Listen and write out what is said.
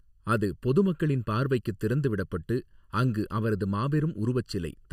அது பொதுமக்களின் பார்வைக்குத் திறந்துவிடப்பட்டு, அங்கு அவரது மாபெரும் உருவச் சிலை